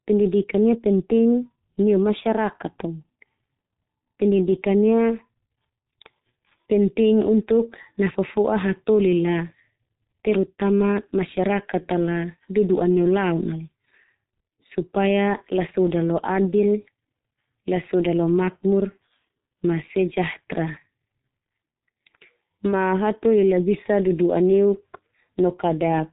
pendidikan ia penting neu masyarakat al. Pendidikan ia penting untuk nafofo'a hatoli la terutama masyarakat al dudu'a neulaun al. Supaya lasoda lo adil, lasoda lo makmur, ma sejahtera. Ma hatoli la bisa dudu'a neuk no kada